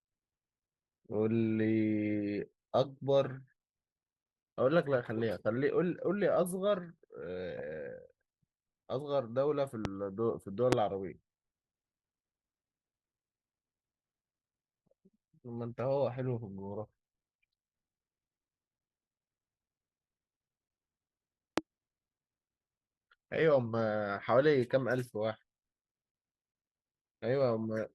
قول لي اكبر اقول لك لا خليها خلي قول قول لي اصغر آه، اصغر دولة في الدول في الدول العربية ما انت هو حلو في الجغرافيا ايوه هم حوالي كام الف واحد ايوه هم